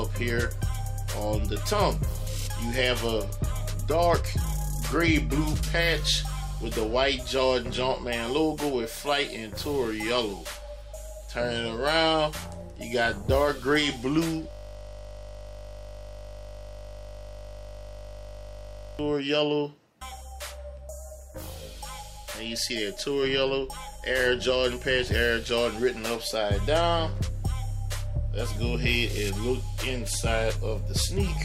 up here on the tongue you have a dark gray blue patch with the white Jordan Jumpman logo with flight and tour yellow turn it around you got dark gray blue tour yellow and you see that tour yellow Air Jordan patch Air Jordan written upside down let's go ahead and look inside of the sneaker